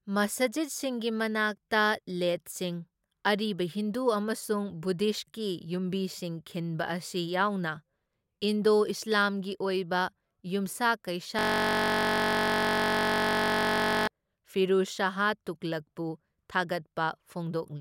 ꯃꯁꯖꯤꯠꯁꯤꯡꯒꯤ ꯃꯅꯥꯛꯇ ꯂꯦꯠꯁꯤꯡ, ꯑꯔꯤꯕ ꯍꯤꯟꯗꯨ ꯑꯃꯁꯨꯡ ꯕꯨꯙꯤꯁꯠꯀꯤ ꯌꯨꯝꯕꯤꯁꯤꯡ ꯈꯤꯟꯕ ꯑꯁꯤ ꯌꯥꯎꯅ ꯏꯟꯗꯣ ꯏꯁꯂꯥꯝꯒꯤ ꯑꯣꯏꯕ ꯌꯨꯝꯁꯥ ꯀꯩꯁꯥ ꯐꯤꯔꯨꯖ ꯁꯥꯍ ꯇꯨꯒꯂꯛꯄꯨ ꯊꯥꯒꯠꯄ ꯐꯣꯡꯗꯣꯛꯂꯤ꯫